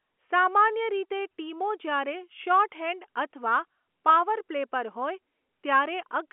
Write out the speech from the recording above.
સામાન્ય રીતે ટીમો જ્યારે શોર્ટહેન્ડ અથવા પાવર પ્લે પર હોય ત્યારે